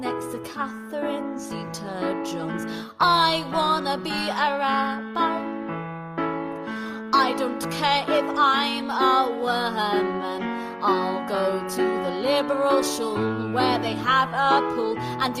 next to Catherine Zeta Jones. I wanna be a rabbi. I don't care if I'm a worm. I'll go to the liberal shul where they have a pool and do